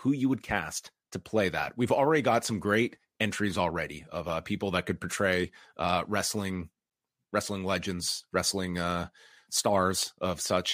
who you would cast to play that. We've already got some great entries already of uh, people that could portray uh, wrestling wrestling legends, wrestling uh, stars of such.